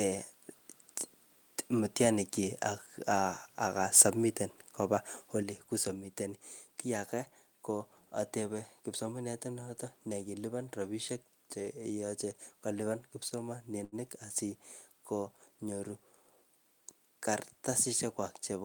um mitihani chik akasubmiten koba ole kisubmiteni. Kiy age, ko atebe kispomaniat notok ne kilipan rabisiek che yache kolipan kipsomaninik asikonyor kartasishek kwak chebo